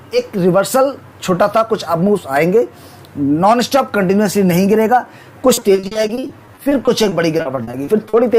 एक रिवर्सल छोटा था कुछ अब मूव आएंगे नॉन स्टॉप कंटिन्यूसली नहीं गिरेगा कुछ तेज़ी आएगी फिर कुछ एक बड़ी गिरावट आएगी फिर थोड़ी